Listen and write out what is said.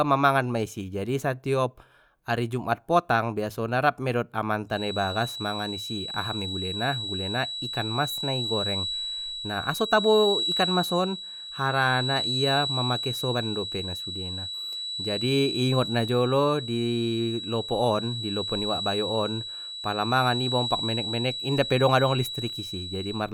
ma mangan ma i si jadi satiop ari jumat potang biasona rap mei dot amanta na i bagas mangan i si aha mei gulena, gulena ikan mas na i goreng na aso tabo ikan mas on harana ia mamake soban dope sudena jadi ingot na jolo i lopo on di lopo ni uak bayok on pala mangan iba ompak menek menek indape dong listrik isi jadi